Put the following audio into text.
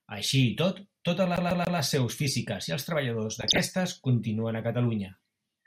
Així i tot, totes les seus físiques i els treballadors d'aquestes continuen a Catalunya.